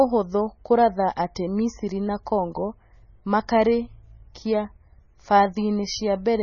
ũhũthũ kũratha atĩ Misiri na Kongo makarĩ kia bathiinĩ cia mbere